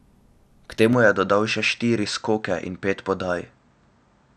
K temu je dodal še štiri skoke in pet podaj.